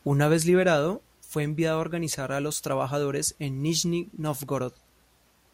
Una vez liberado fue enviado a organizar a los trabajadores en Nizhni Nóvgorod.